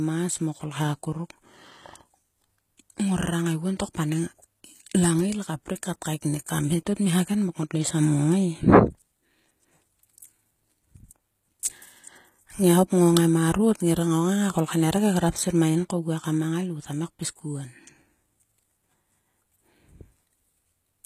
vlemas. kolkha a kuruk. Ngorora ngai guon to kpaneng a langial kat prik kat kaiknik kam. A mhe to mi hagen mok ngotlo is kam ngongai e. Ngiak hop knongai marot. ngira ngong kngai a kolkha ner ngai gerap kris mang ngein oguo ekam a ngalout kam ngai kpis kuon.